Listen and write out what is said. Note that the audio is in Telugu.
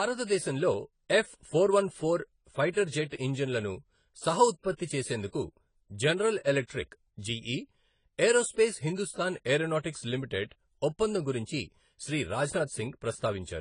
భారతదేశంలో F four one four fighter jet ఇంజిన్లను సహఉత్పత్తి చేసేందుకు General Electric GE Aerospace Hindustan Aeronautics Limited ఒప్పందం గురించి శ్రీ రాజ్నాథ్ సింగ్ ప్రస్తావించారు.